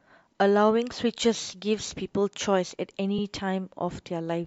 allowing switches gives people choice at any time of their